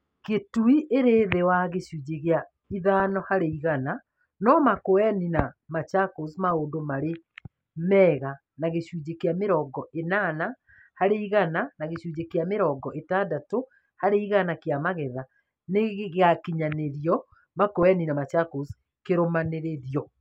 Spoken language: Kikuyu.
Kitui ĩrĩ thĩ wa gĩcunjĩ gĩa ithano harĩ igana no Makueni na Machakos maũndũ marĩ mega na gĩcunjĩ kĩa mĩrongo ĩnana harĩ igana na gĩcunjĩ kĩa mĩrongo ĩtandatũ harĩ igana kĩa magetha nĩgĩakinyanĩirio Makueni na Machakos kĩrũmanĩrĩrio